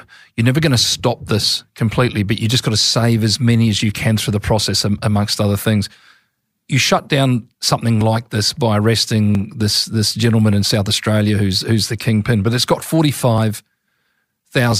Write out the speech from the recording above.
you're never going to stop this completely, but you just got to save as many as you can through the process, amongst other things. You shut down something like this by arresting this this gentleman in South Australia who's who's the kingpin, but it's got forty five thousand